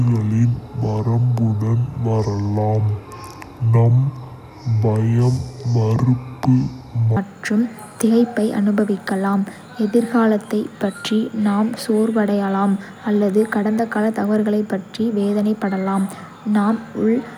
வரம்புடன் வரலாம். நாம் பயம், மறுப்பு மற்றும் திகைப்பை அனுபவிக்கலாம். எதிர்காலத்தைப் பற்றி நாம் சோர்வடையலாம் அல்லது கடந்த கால தவறுகளைப் பற்றி வேதனைப்படலாம். நாம் உள்